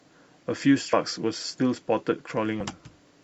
A few bedbugs were still spotted crawling